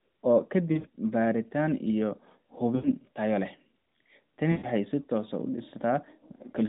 kadib baaritaan iyo hubin tayo leh. Tani waxay si toos ah u dhistaa